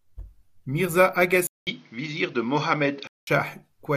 Mirza Agassi, vizir de Mohammad Shah